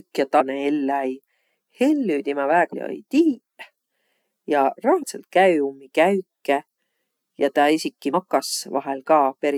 ja tasanõ elläi. Hellü timä väega pall'o ei tiiq ja rahuligult, aigladsõlt käü ummi käüke. Ja tä esiki makas vahel ka peris